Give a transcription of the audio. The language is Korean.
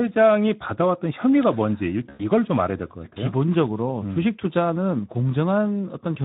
회장이 받아왔던 혐의가 뭔지 일단 이걸 좀 알아야 될 것 같아요. 기본적으로 음. 주식 투자는 공정한 어떤